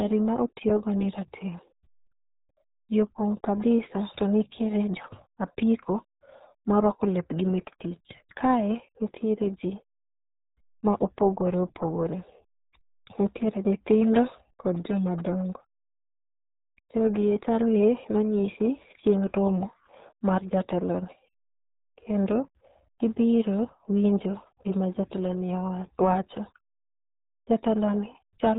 Gari ma otiyogoni rateng' . Ji opong' kabisa to nitiere jo apiko moruako lepgi mek tich. Kae nitiere ji mopogore opogore. Nitiere nyithindo kod jomadongo. Jogie chalni nonyisi chieng' romo mar jateloni kendo gibiro winjo gima jateloni wacho. Jateloni chal